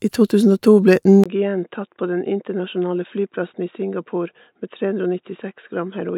I 2002 ble Nguyen tatt på den internasjonale flyplassen i Singapore med 396 gram heroin.